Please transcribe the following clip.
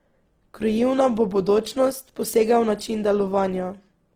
Krojil nam bo bodočnost, posegel v način delovanja.